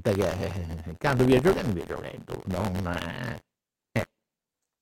poita ca candu fia gioghendu fiu giughendu, non.